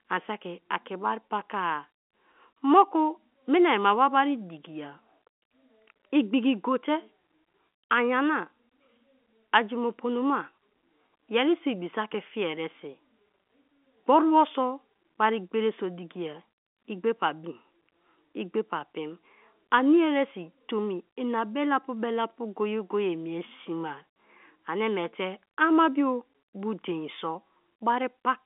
An saki aki bari paka-a; moku mina-ma wa bari doki-a igbiki go te, a nyana, a jumo ponoma, yeri so ibi saki fe eresi gboribo so bari gberi so dikia, igbe pa bin, igbe pa pim, ani eresi tomi ina bele bu, bele bu go-ye-go-ye mie sim ai ani miete amabio dein so bari